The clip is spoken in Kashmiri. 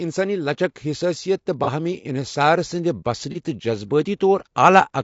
'انسٲنی لچک، حساسیت تہٕ باہمی انحصار سٕنٛدِ بصری تہٕ جذبٲتی طور اعلیٰ